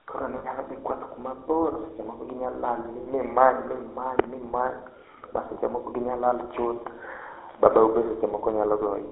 Koro ninyalo dhi kwath kuma bor, seche moko ginya lalni, mimany mimany mimany. Ba seche moko ginyalal chuth, babau be seche moko nyalo goi.